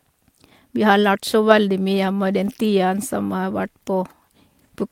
Vi har lært så veldig mye med den tiden som har vært på på